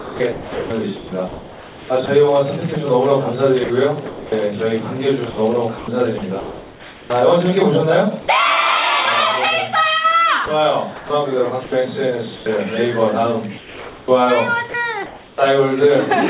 행복하게 잘 보내고 있습니다. 아, 저희 영화 선택해주셔서 너무너무 감사드리고요. 이렇게 저희 반겨주셔서 너무너무 감사드립니다. 아, 영화 재밌게 보셨나요? 네! 재밌어요! 좋아요. 문화비대로 각종 SNS, 네이버, 다음. 좋아요. 싸이월드.